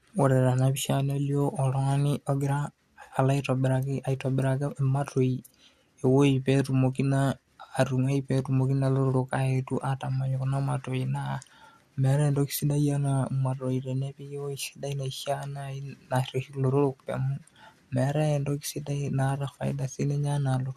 Oore teena pisha nelio oltung'ani ogira aalo aitobiraki ewueji imatoi, pee etumoki naa atung'ai pee etumoki naa ilotorok aetu atamany kuna matoi naa meetae entoki sidai enaa imatoi tenepiki ewueji sidai naaji naishiaa naresh ilotorok amuu meetae entoki sidai naata faida enaa